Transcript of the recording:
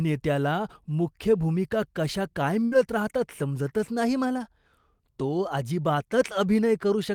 अभिनेत्याला मुख्य भूमिका कशा काय मिळत राहतात समजतच नाही मला. तो अजिबातच अभिनय करू